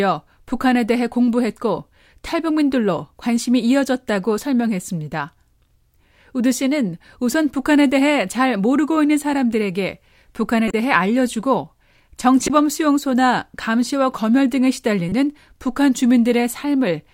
들여 북한에 대해 공부했고 탈북민들로 관심이 이어졌다고 설명했습니다. 우드 씨는 우선 북한에 대해 잘 모르고 있는 사람들에게 북한에 대해 알려주고 정치범 수용소나 감시와 검열 등에 시달리는 북한 주민들의 삶을